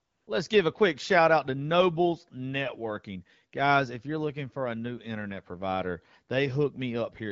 Let's give a quick shout out to Nobles Networking. Guys, if you're looking for a new internet provider, they hook me up here